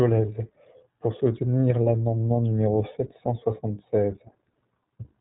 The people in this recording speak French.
Dolez, pour soutenir l’amendement numéro sept cent soixante-seize.